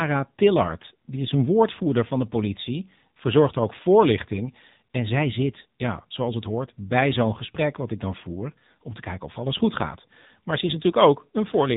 Tillard. Die is een woordvoerder van de politie, verzorgt ook voorlichting. En zij zit, ja, zoals het hoort, bij zo'n gesprek wat ik dan voer, om te kijken of alles goed gaat. Maar ze is natuurlijk ook een voorlichter